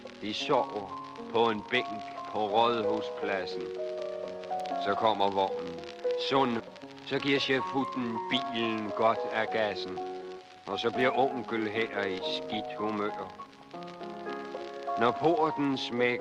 De sover på en bænk på Rådhuspladsen. Så kommer vognen. Sundholm Så giver chefutten bilen godt af gassen. Og så bliver onkel her i skidt humør. Når porten smækker